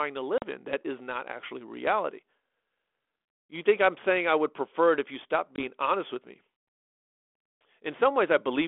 to live in that is not actually reality. You think I'm saying I would prefer it if you stopped being honest with me? In some ways, I believe